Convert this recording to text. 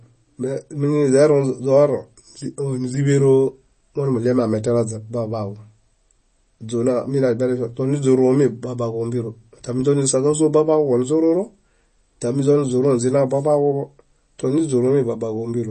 mini źorũ níźiḃero monimuɭiemi ametelaźe baḃaġu źómini toniźirũmi baḃaġu ombiro tamiźoniźisa kázo baḃaġuḃo niźirũrũ tami źoniźirũ niźiniu baḃaġuḃo toniźirũmi baḃaġuombiro.